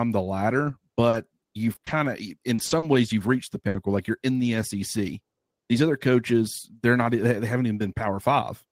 the ladder. But you've kind of, in some ways, you've reached the pinnacle. Like you're in the SEC. These other coaches, they're not. They haven't even been Power Five.